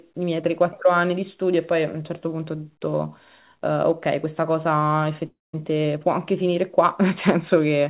i miei 3-4 anni di studio e poi a un certo punto ho detto, eh, ok, questa cosa effettivamente può anche finire qua, nel senso che